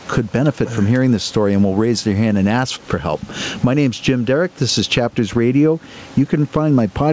could benefit from hearing this story and will raise their hand and ask for help. My name's Jim Derick. This is Chapters Radio. You can find my